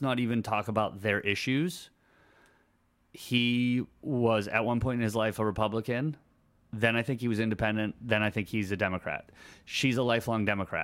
not even talk about their issues. He was at one point in his life a Republican. Then I think he was independent. Then I think he's a Democrat. She's a lifelong Democrat.